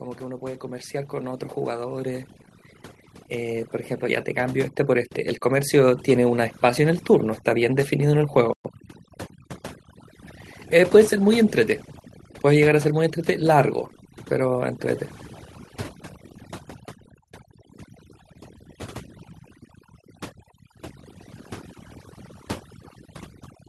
como que uno puede comerciar con otros jugadores, eh, por ejemplo, ya te cambio este por este, el comercio tiene un espacio en el turno, está bien definido en el juego. Eh, puede ser muy entrete. Puede llegar a ser muy entrete, largo, pero entrete.